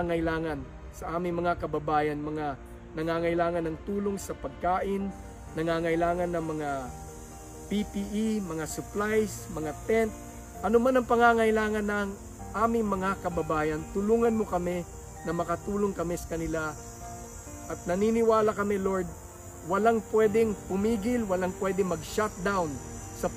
nangangailangan sa aming mga kababayan, mga nangangailangan ng tulong sa pagkain, nangangailangan ng mga PPE, mga supplies, mga tent, ano man ang pangangailangan ng aming mga kababayan, tulungan mo kami na makatulong kami sa kanila at naniniwala kami, Lord, walang pwedeng pumigil, walang pwedeng mag-shutdown sa